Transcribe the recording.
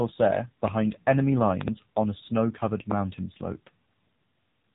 Corsair behind enemy lines on a snow-covered mountain slope.